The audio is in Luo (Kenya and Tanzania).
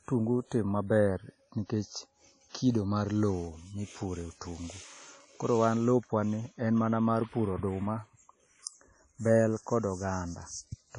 tim maber nikech kido mar lo mipure otungu. Koro wan lopwa ni en mana mar puro oduma, bel kod oganda. To